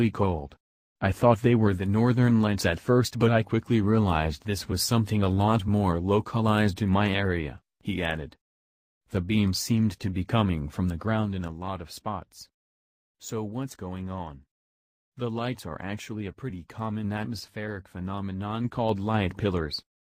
cold. I thought they were the northern lights at first but I quickly realized this was something a lot more localized to my area, he added. The beam seemed to be coming from the ground in a lot of spots. So what's going on? The lights are actually a pretty common atmospheric phenomenon called light pillars.